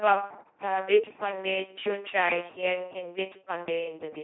about uh Babes Conde Cheo Chai Hiang and Babes Conde in the